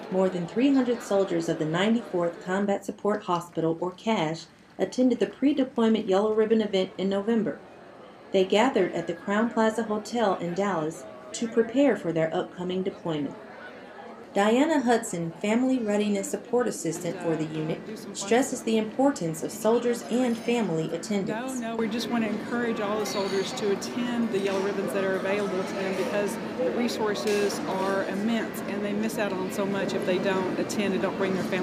more than 300 soldiers of the 94th Combat Support Hospital, or CSH, attended the pre deployment Yellow Ribbon event in November. They gathered at the Crowne Plaza Hotel in Dallas to prepare for their upcoming deployment. Diana Hudson, Family Readiness Support Assistant for the unit, stresses the importance of soldiers and family attendance. No, no, we just want to encourage all the soldiers to attend the yellow ribbons that are available to them because the resources are immense and they miss out on so much if they don't attend and don't bring their family